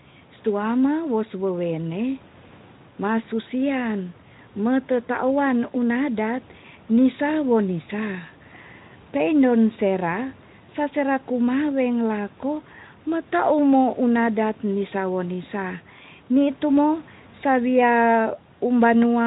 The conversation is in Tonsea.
suwama wo suwowene ma susian me tetawan un nadat nisa wo nisa. peindon sera sasera kumaweng lako ma ta uma un nadat ni sa wo nisa nitu mo sawia umba nua